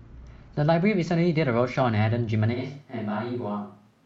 the library recently did a roadshow on Adan Jimenez and Bani Buang